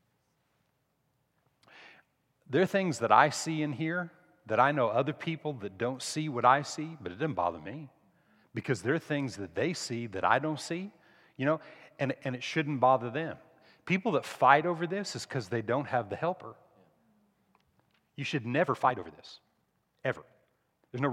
There are things that I see in here that I know other people that don't see what I see, but it didn't bother me because there are things that they see that I don't see, you know, and, and it shouldn't bother them. People that fight over this is because they don't have the helper. You should never fight over this, ever. There's no